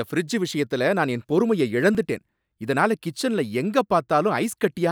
fridge விஷயத்துல நான் பொறுமைய இழந்துட்டேன், இதுனால கிச்சன்ல எங்க பார்த்தாலும் ஐஸ் கட்டியா